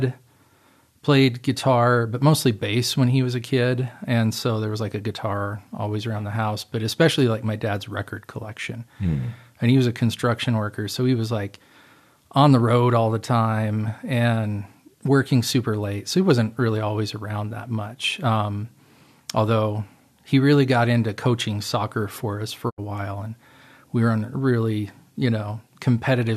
played guitar, but mostly bass when he was a kid. And so there was like a guitar always around the house, but especially like my dad's record collection. Mm. And he was a construction worker. So he was like on the road all the time and working super late. So he wasn't really always around that much. Um, although he really got into coaching soccer for us for while. And we were on a really, you know, competitive